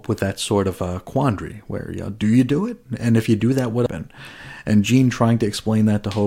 with that sort of quandary where you know, do you do it and if you do that what happen and Jean trying to explain that to hope